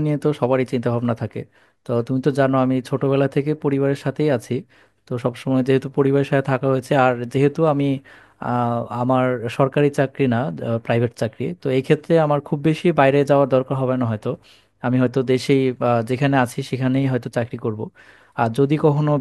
নিয়ে তো সবারই চিন্তা ভাবনা থাকে তো তুমি তো জানো আমি ছোটবেলা থেকে পরিবারের সাথেই আছি তো সবসময় যেহেতু পরিবারের সাথে থাকা হয়েছে আর যেহেতু আমি আহ, আমার সরকারি চাকরি না প্রাইভেট চাকরি তো এই ক্ষেত্রে আমার খুব বেশি বাইরে যাওয়ার দরকার হবে না হয়তো আমি হয়তো দেশেই বা যেখানে আছি সেখানেই হয়তো চাকরি করব আর যদি কখনো